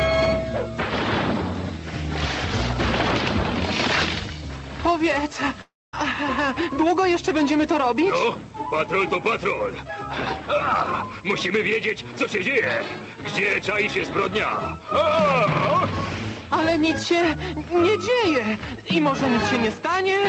Powiedz, długo jeszcze będziemy to robić? No, patrol to patrol. musimy wiedzieć, co się dzieje. Gdzie czai się zbrodnia. Ale nic się nie dzieje. I może nic się nie stanie.